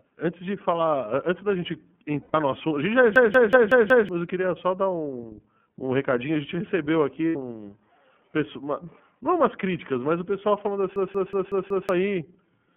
antes de falar, antes da gente entrar no assunto, a gente já, já mas eu queria só dar um, um recadinho. A gente recebeu aqui um. Uma, não umas críticas, mas o pessoal falando assim: aí